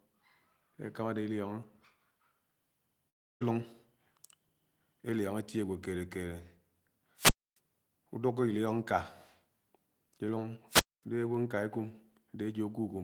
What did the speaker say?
ilung eti ágwo kélé-kélé, ùdúkú iliók nkà ké ilung eti ágwo nká ekúm ade ejo akúkúm